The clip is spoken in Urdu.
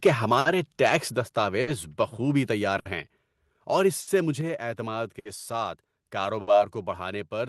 کہ ہمارے ٹیکس دستاویز بخوبی تیار ہیں، اور اس سے مجھے اعتماد کے ساتھ کاروبار کو بڑھانے پر